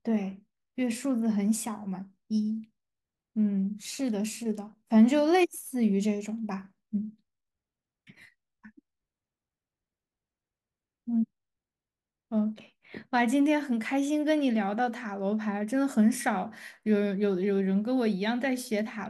对，因为数字很小嘛，一，嗯，是的，是的，反正就类似于这种吧，嗯。嗯。OK，哇，今天很开心跟你聊到塔罗牌，真的很少有有有人跟我一样在学塔